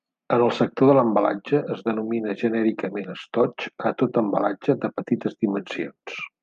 En el sector de l'embalatge, es denomina genèricament estoig a tot embalatge de petites dimensions.